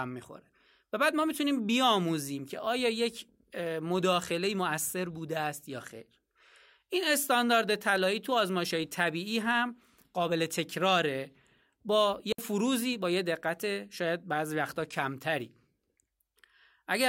میخوره و بعد ما میتونیم بیاموزیم که آیا یک مداخله مؤثر بوده است یا خیر این استاندارد طلایی تو آزمایش های طبیعی هم قابل تکراره با یه فروزی با یه دقت شاید بعضی وقتا کمتری اگر